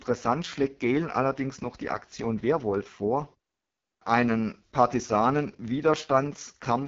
interessant, schlägt Gehlen allerdings noch die Aktion Werwolf vor, einen Partisanen-Widerstandskampf,